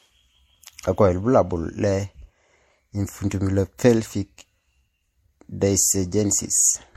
kakwa ibulabul le infundibulopelvic dysgenesis?